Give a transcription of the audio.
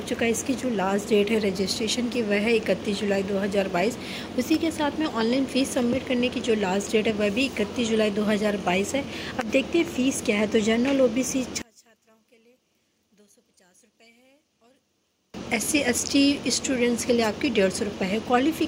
चुका है इसकी जो लास्ट डेट है रजिस्ट्रेशन की वह है इकतीस जुलाई 2022 उसी के साथ में ऑनलाइन फ़ीस सबमिट करने की जो लास्ट डेट है वह भी इकतीस जुलाई दो है अब देखते हैं फ़ीस क्या है तो जनरल ओ बी छात्र छात्राओं के लिए दो सौ है और S C S T students के लिए आपकी डेढ़ सौ रुपये है क्वालिफ़िकेशन